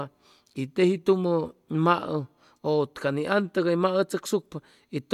y teji tumʉ maʉ ʉ ca ni an tʉgay maʉchʉcsucpa y